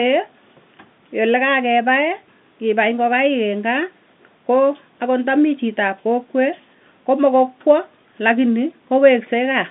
koo le kakepai, ngipai ngokaik eng' gaa koo anot ndamii chitop kokwee komakokwaa lakini koweksee gaa